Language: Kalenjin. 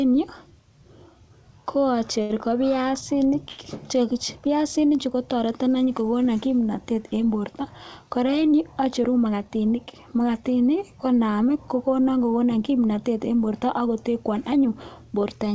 eng yu ko acher ko piasinik chepich, piasinichu anyun kotoreto kokono kimnotet eng borto. Kora, eng yu acheru makatinik, makatinik konaam konamei kokono kimnotet eng borto ako tekwon anyun bortonyun